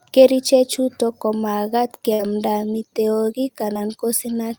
Kerichee chutok ko makaat keamdaa amiteogik anan ko sinakis